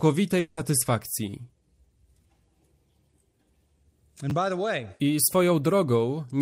całkowitej satysfakcji. I swoją drogą nie